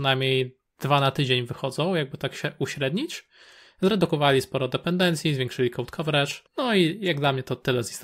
najmniej dwa na tydzień wychodzą, jakby tak się uśrednić zredukowali sporo dependencji, zwiększyli code coverage, no i jak dla mnie to tyle z